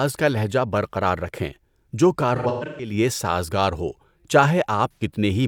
کا لہجہ برقرار رکھیں جو کاروبار کے لیے سازگار ہو چاہے آپ کتنے ہی